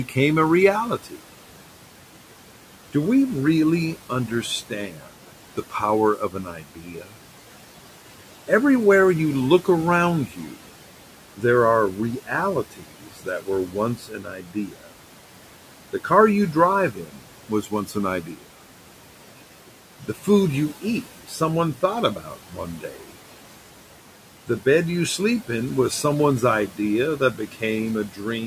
became a reality. Do we really understand the power of an idea? Everywhere you look around you, there are realities that were once an idea. The car you drive in was once an idea. The food you eat, someone thought about one day. The bed you sleep in was someone's idea that became a dream